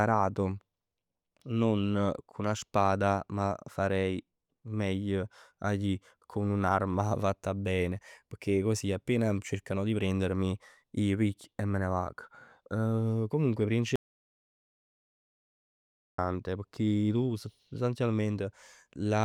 preparato, no cu 'na spada, ma farei meglio a ji con un'arma fatta bene. Perchè così appena cercano di prendermi ij pigl e me ne vag. Comunque principalmente affascinante. Pecchè tu sostanzialmente là